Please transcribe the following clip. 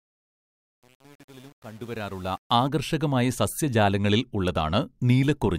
കാടുകളിലും പുൽമേടുകളിലും കണ്ടുവരാറുള്ള ആകർഷകമായ സസ്യജാലങ്ങളിൽ ഉള്ളതാണ് നീലക്കുറിഞ്ഞി